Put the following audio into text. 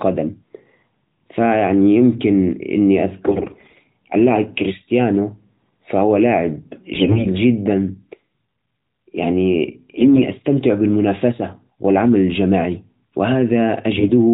والنشاط. وكمان إقدر ألعب مع أصدقائي ونستمتع بالمنافسة. كرة القدم تحسن اللياقة البدنية وتعزز روح